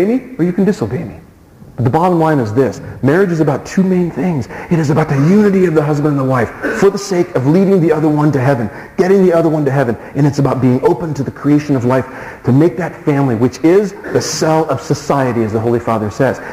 me or you can disobey me. But the bottom line is this. Marriage is about two main things. It is about the unity of the husband and the wife for the sake of leading the other one to heaven, getting the other one to heaven. And it's about being open to the creation of life to make that family, which is the cell of society, as the Holy Father says.